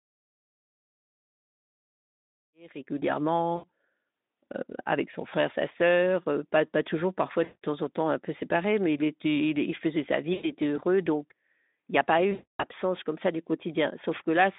était habitué à ce qu'il ne soit pas là, même si on se voyait régulièrement. Euh, avec son frère, sa sœur, euh, pas, pas toujours, parfois temps en temps un peu séparés, mais il, était, il, faisait sa vie, était heureux, donc il n'y a pas eu absence comme ça du quotidien. Sauf que là,